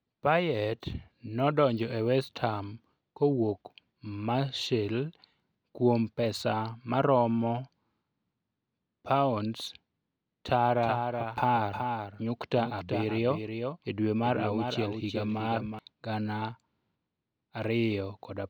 Payet nodonjo e West Ham kowuok Marseille kuom pesa maromo £10.7 milion e dwe mar auchiel higa mar 2015.